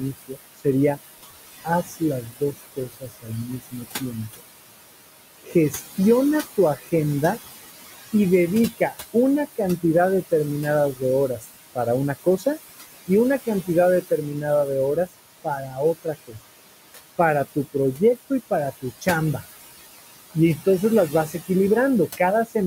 inicio sería haz las dos cosas al mismo tiempo. Gestiona tu agenda y dedica una cantidad determinada de horas para una cosa y una cantidad determinada de horas para otra cosa, para tu proyecto y para tu chamba. Y entonces las vas equilibrando. Cada